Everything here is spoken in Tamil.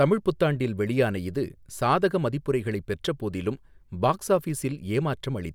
தமிழ் புத்தாண்டில் வெளியான இது, சாதக மதிப்புரைகளைப் பெற்ற போதிலும் பாக்ஸ் ஆஃபிஸில் ஏமாற்றம்